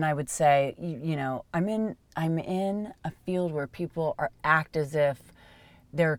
I would say, you, you, know, I'm in I'm in a field where people are act as if they're